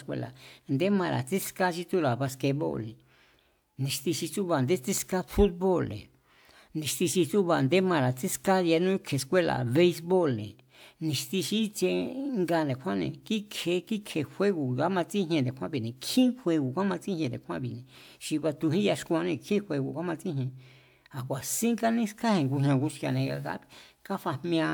skuela̱. A̱ndé mara̱ tsíska xí tsúra̱ baskebóo̱lne̱, ni̱xti xi tsúba a̱nde tsíská fúbóo̱lne̱, ni̱xti xi tsúba nde̱kjúán a̱nde mara̱ tsíská yanú kje̱ skúéla̱ béís bóo̱lne̱, ni̱xti xi kíi̱tsi nga nde̱kjúái̱ne̱ kíkje̱e júégo̱ kamatsíjien nde̱kjúanbi̱ nkjín juego̱ kámatsíjien nde̱kjúánbi̱ xi batujín yaxkuannée̱, nkjín juego̱ kámatsíjien. A̱ ku̱a̱sín kánískáji̱n ngujña̱ nguski̱a̱ne̱, káfajmiea